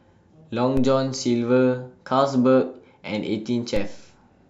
Long John Silver Carlsberg and eighteen Chef